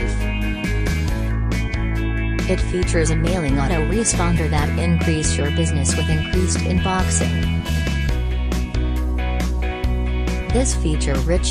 It features a mailing autoresponder that increase your business with increased inboxing. This feature-rich